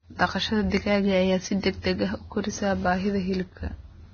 Dhaqashada digaaga ayaa si degdeg ah u koraysa baahida hilibka.